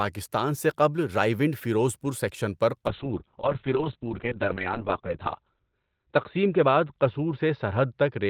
پاکستان سے قبل رائیونڈ فیروزپور سیکشن پر قصور اور فیروزپور کے درمیان واقع تھا۔ تقسیم کے بعد قصور سے سرحد تک